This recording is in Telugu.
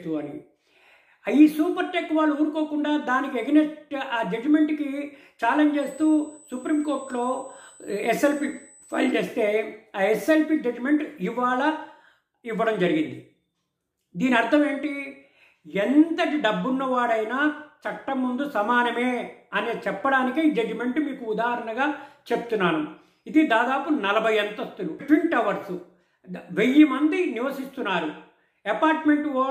అని ఈ సూపర్ టెక్ వాళ్ళు ఊరుకోకుండా దానికి ఎగనెస్ట్ ఆ జడ్జిమెంట్కి ఛాలెంజ్ చేస్తూ సుప్రీంకోర్టులో ఎస్ఎల్పి ఫైల్ చేస్తే ఆ ఎస్ఎల్పి జడ్జిమెంట్ ఇవాళ ఇవ్వడం జరిగింది దీని అర్థం ఏంటి ఎంతటి డబ్బున్నవాడైనా చట్టం ముందు సమానమే అనే చెప్పడానికే ఈ జడ్జిమెంట్ మీకు ఉదాహరణగా చెప్తున్నాను ఇది దాదాపు నలభై అంతస్తులు ట్విన్ టవర్స్ వెయ్యి మంది నివసిస్తున్నారు అపార్ట్మెంట్